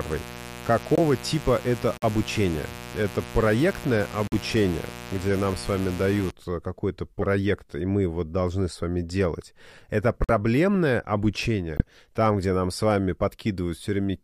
какого типа это обучение. Это проектное обучение, где нам с вами дают э, какой-то проект, и мы его должны с вами делать. Это проблемное обучение, там, где нам с вами подкидывают все время